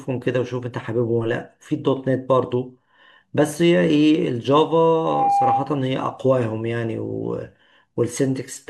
كده وشوف انت حاببهم ولا لا في الدوت نت برضو بس هي ايه الجافا صراحة هي اقواهم يعني و... والسنتكس